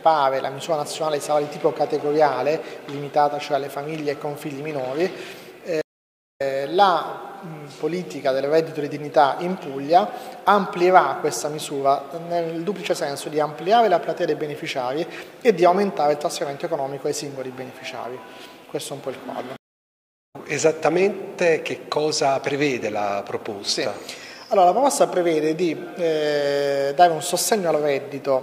PAVE la misura nazionale sarà di tipo categoriale, limitata cioè alle famiglie con figli minori, eh, la politica del reddito di dignità in Puglia amplierà questa misura nel duplice senso di ampliare la platea dei beneficiari e di aumentare il trasferimento economico ai singoli beneficiari. Questo è un po' il quadro. Ecco, esattamente che cosa prevede la proposta? Sì. Allora, la proposta prevede di eh, dare un sostegno al reddito